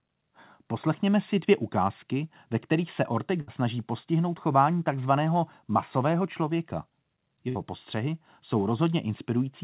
Poslechněme si dvě ukázky, ve kterých se Ortega snaží postihnout chování takzvaného masového člověka. Jeho postřehy jsou rozhodně inspirující